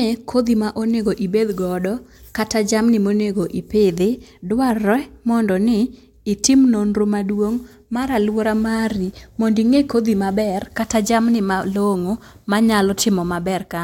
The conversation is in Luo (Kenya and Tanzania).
kodhi ma onego ibed godo kata jamni ma onego ipidhi, dwarre mondo ni itim nonro maduong' mar aluora mari mondi ng'e kodhi maber kata jamni malong'o manyalo timo maber